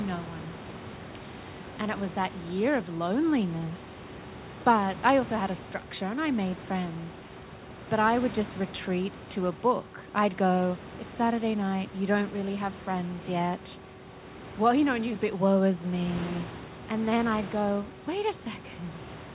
no one. And it was that year of loneliness. But I also had a structure and I made friends. But I would just retreat to a book. I'd go, It's Saturday night. You don't really have friends mm. yet. Well, you know, and you bit, woe is me. And then I'd go, Wait a second